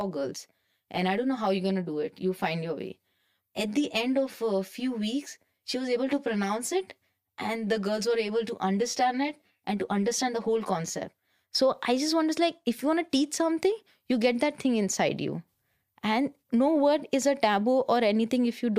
your girls. And I don't know how you're going to do it. You find your way. At the end of a few weeks, she was able to pronounce it, and the girls were able to understand it and to understand the whole concept. So I just want to like, if you want to teach something, you get that thing inside you. And no word is a taboo or anything if you